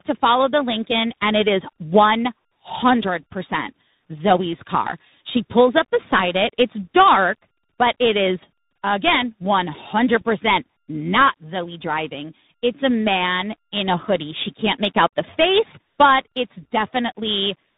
to follow the Lincoln, and it is 100% Zoe's car. She pulls up beside it. It's dark, but it is, again, 100% not Zoe driving. It's a man in a hoodie. She can't make out the face, but it's definitely.